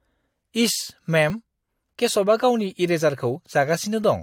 इश! मेम, केशवआ गावनि इरेजारखौ जागासिनो दं।